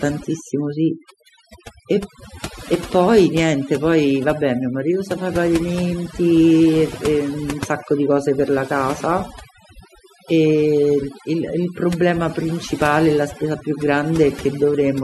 tantissimo, sì. E, e poi niente, poi vabbè, mio marito sa fare i pavimenti e, e un sacco di cose per la casa. E il, il- il problema principale, la spesa più grande è che dovremmo